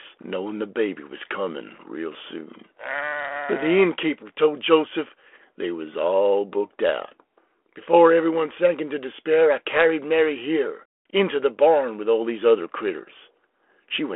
knowing the baby was coming real soon. But the innkeeper told Joseph they was all booked out. Before everyone sank into despair, I carried Mary here, into the barn with all these other critters. She went